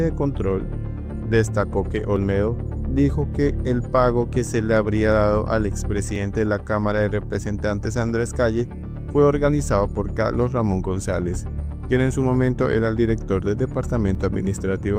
de control destacó que Olmedo dijo que el pago que se le habría dado al expresidente de la Cámara de Representantes Andrés Calle fue organizado por Carlos Ramón González, quien en su momento era el director del Departamento Administrativo